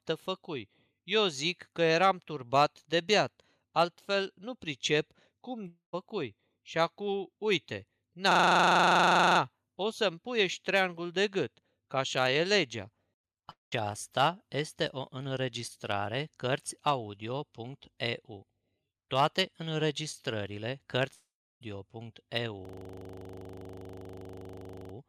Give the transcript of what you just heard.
făcui. Eu zic că eram turbat de beat, altfel nu pricep cum făcui. Și acum, uite, na, o să-mi puiești treangul de gât, că așa e legea. Aceasta este o înregistrare Cărțiaudio.eu. Toate înregistrările Cărțiaudio.eu